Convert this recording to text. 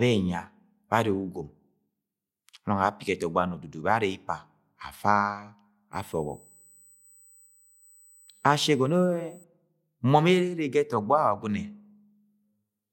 bẹ ẹnya bẹ arre ugom anọng apigi ẹtọgbọ ano dudu bẹ aere ipa afa, afẹ ọbọk ashi ẹgọnọ e mọm arre ga ẹrọgbo Agwagune